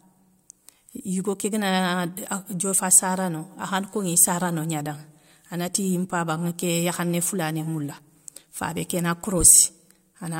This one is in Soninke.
yigo kégana dioffa sarano akhani koni sarano gna danŋa. anati mpaba ŋi ké yakhané foulané moula, fabé ké na korossi, ana